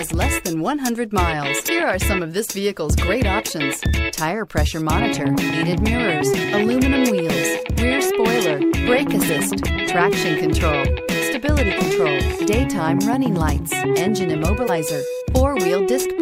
less than 100 miles. Here are some of this vehicle's great options. Tire pressure monitor, heated mirrors, aluminum wheels, rear spoiler, brake assist, traction control, stability control, daytime running lights, engine immobilizer, four-wheel disc